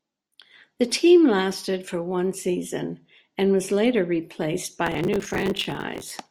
The team lasted for one season and was later replaced by a new franchise.